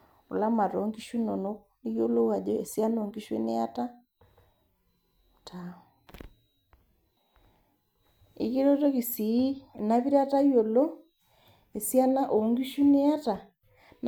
Alama tonkishu inonok niyiolou ajo esiana onkishu niata, taa. Ekiretoki si inapira tayiolo, esiana onkishu niata,